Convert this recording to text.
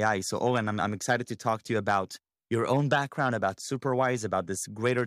AI. So Oren, I'm, I'm excited to talk to you about your own background, about Superwise, about this greater